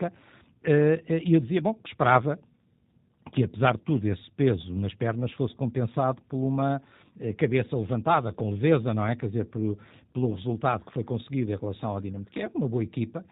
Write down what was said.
Eh, eh, e eu dizia, bom, esperava que apesar de tudo esse peso nas pernas fosse compensado por uma eh, cabeça levantada, com leveza, não é? Quer dizer, por, pelo resultado que foi conseguido em relação ao Dinamo de Kiev, uma boa equipa,